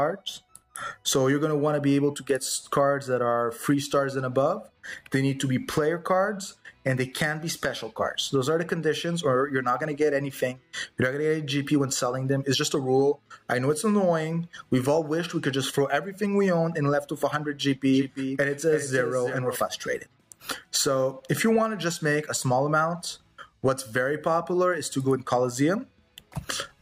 cards. So you're gonna wanna be able to get cards that are three stars and above. They need to be player cards and they can be special cards. Those are the conditions, or you're not going to get anything. You're not going to get a GP when selling them. It's just a rule. I know it's annoying. We've all wished we could just throw everything we own and left with 100 GP, and it says zero, and we're frustrated. So if you want to just make a small amount, what's very popular is to go in Coliseum.